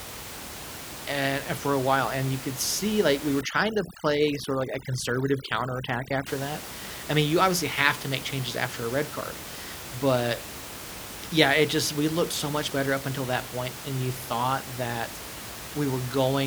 And, and, for a while, and you could see like we were trying to play sort of like a conservative counter attack after that. I mean, you obviously have to make changes after a red card, but yeah, it just we looked so much better up until that point, and you thought that we were going